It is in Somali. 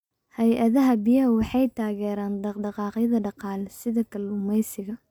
Hay'adaha biyuhu waxay taageeraan dhaqdhaqaaqyada dhaqaale, sida kalluumaysiga.